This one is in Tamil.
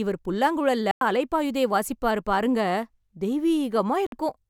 இவர் புல்லாங்குழல்ல அலை பாயுதே வாசிப்பாரு பாருங்க. தெய்வீகமா இருக்கும்.